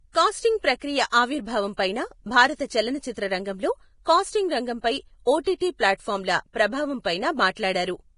Casting ప్రక్రియ ఆవిర్భౄవంపైనా, భారత చలనచిత్ర రంగంలో కాస్టింగ్ రంగంపై ఒటిటి ప్లాట్ ఫాంల ప్రభావంపైన మాట్లాడారు.